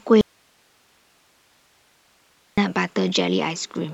Kueh Peanut Butter Jelly Ice Cream